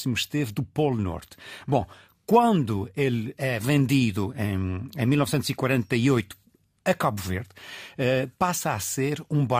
esteve do Polo Norte. Bom, quando ele é vendido em, em 1948 a Cabo Verde, eh, passa a ser um barco